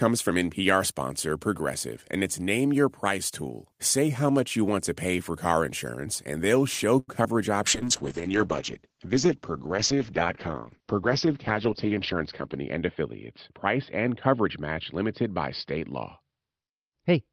comes from NPR sponsor Progressive, and it's Name Your Price Tool. Say how much you want to pay for car insurance, and they'll show coverage options within your budget. Visit progressive.com. Progressive Casualty Insurance Company and Affiliates. Price and coverage match limited by state law. Hey,